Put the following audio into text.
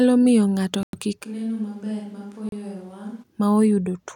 miyo ng’ato kik neno maber mapoya e wang’ ma oyudo